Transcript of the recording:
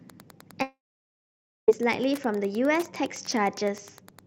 is likely from the U S tax changes